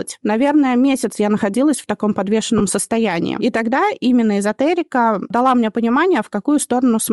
Наверное, месяц я находилась в таком подвешенном состоянии. И тогда именно эзотерика дала мне понимание, в какую сторону